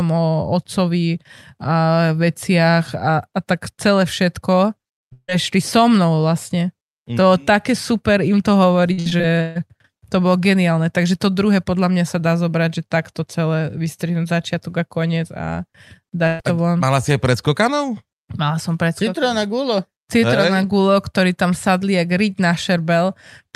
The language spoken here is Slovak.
o, o otcovi a veciach a, a tak celé všetko prešli so mnou vlastne. Mm-hmm. To mhm. také super im to hovoriť, že to bolo geniálne. Takže to druhé podľa mňa sa dá zobrať, že takto celé vystrihnúť začiatok a koniec a dať to a von. Mala si aj predskokanov? Mala som predskokanov. Citrona gulo. Citrona na gulo, ktorí tam sadli jak riť na šerbel.